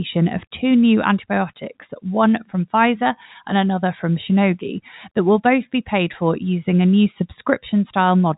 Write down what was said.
of two new antibiotics, one from Pfizer and another from Shionogi, that will both be paid for using a new subscription style model,